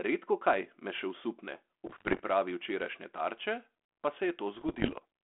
Redko kaj me še osupne, ob pripravi včerajšnje Tarče pa se je to zgodilo.